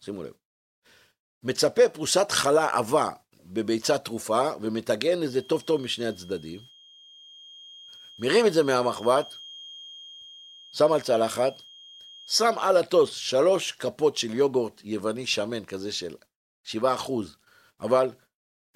שימו לב. מצפה פרוסת חלה עבה בביצה תרופה, ומטגן את זה טוב טוב משני הצדדים. מרים את זה מהמחבת, שם על צלחת, שם על הטוס שלוש כפות של יוגורט יווני שמן כזה של 7%, אבל